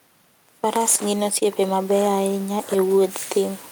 Faras gin osiepe mabeyo ahinya e wuodh thim.